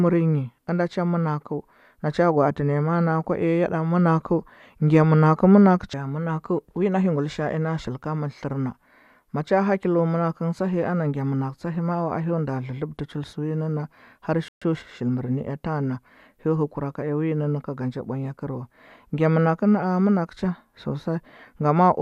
mir nyi ɚnda cha manakeu na cha gwa ati na. a ma. a naa kwa iya ya ɗa menakeu gya menakeu menakeu cha menakeu wi na hi guilishoa ina shili ka mir tler na ma cha hakilu manakeu ana gya mɚnake cha hi ma. a hyo nda lɚlɚbtɚ sɚ wi nɚ nɚ har hya shili mɚr nɚea ta nɚ hɚ kuraka ea ka ga nja ɓwanya kɚrewa gya mɚnakɚu naa mɚnakɚu naa mɚnakɚu cha sosai ngama